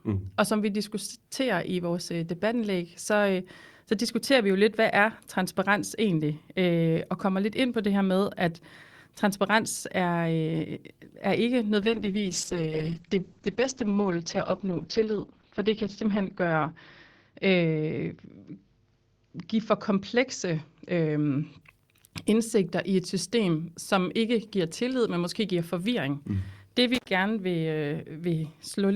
Mm. Og som vi diskuterer i vores øh, debatindlæg, så, øh, så diskuterer vi jo lidt, hvad er transparens egentlig? Øh, og kommer lidt ind på det her med, at transparens er, øh, er ikke nødvendigvis øh, det, det bedste mål til at opnå tillid, for det kan simpelthen gøre øh, give for komplekse øh, indsigter i et system, som ikke giver tillid, men måske giver forvirring. Mm. Det vi gerne vil, øh, vil slå